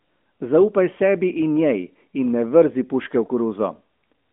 Zaupaj sebi in njej in ne vrzi puške v koruzo.